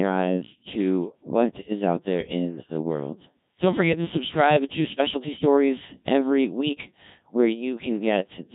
your eyes to what is out there in the world. Don't forget to subscribe to Specialty Stories every week, where you can get